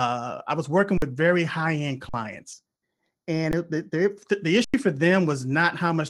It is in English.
uh, I was working with very high end clients. And it, the, the, the issue for them was not how much